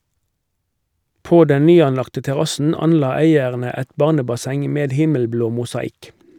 På den nyanlagte terrassen anla eierne et barnebasseng med himmelblå mosaikk.